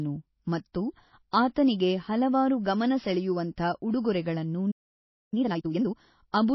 ಮತ್ತು ಆತನಿಗೆ ಹಲವಾರು ಗಮನ ಸೆಳೆಯುವಂಥ ಉಡುಗೊರೆಗಳನ್ನು ನೀಡಲಾಯಿತು ಎಂದು ಅಬುಲ್